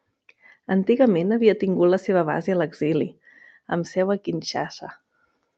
Antigament havia tingut la seva base a l'exili, amb seu a Kinshasa.